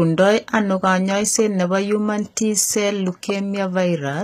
ndo ano kanyaiset nebo human T cell leukemia virus,